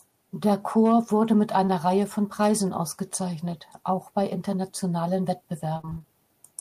Der Chor wurde mit einer Reihe von Preisen ausgezeichnet, auch bei internationalen Wettbewerben.